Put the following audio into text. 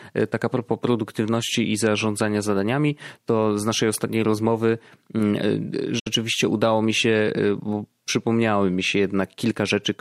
e, taka propos produktywności i zarządzania zadaniami, to z naszej ostatniej rozmowy mm, e, rzeczywiście udało mi się, e, bo przypomniały mi się jednak kilka rzeczy,